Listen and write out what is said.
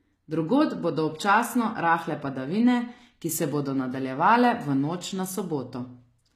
Drugod bodo občasno rahle padavine, ki se bodo nadaljevale v noč na soboto.